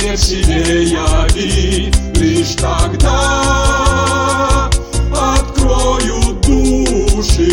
в себе яви, лишь тогда